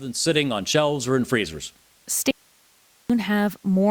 than sitting on shelves or in freezers. States soon have more